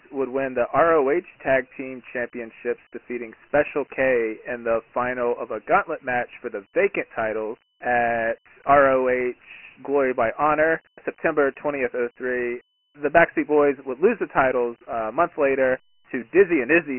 would win the ROH Tag Team Championships, defeating Special K in the final of a gauntlet match for the vacant titles at ROH Glory by Honor, September 20th, 03. The Backseat Boys would lose the titles a month later to Dizzy and Izzy